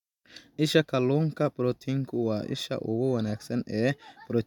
Isha Kalluunka Proteinku waa isha ugu wanaagsan ee